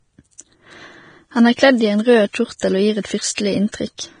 Han er kledd i en rød kjortel og gir et fyrstelig inntrykk.